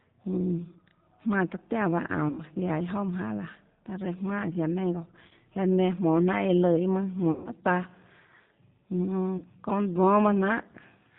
iâ lùã mønâ jnanà taâ mmm çounã dónâ baâ jnanhà